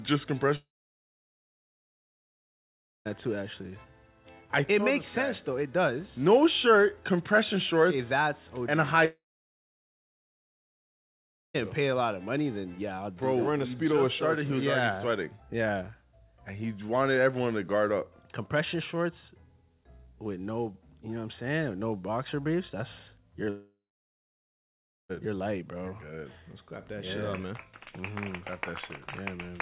just compression that too actually. I it makes sense though. It does. No shirt, compression shorts. Okay, that's and a high getting paid a lot of money, then yeah, I'll Bro, do are in a speedo with shirt, he was yeah. already sweating. Yeah, and he wanted everyone to guard up. Compression shorts with no, you know what I'm saying? No boxer briefs. That's you're good. You're light, bro. You're good. Let's clap that yeah. shit up, man. Mm-hmm. Clap that shit. Yeah, man.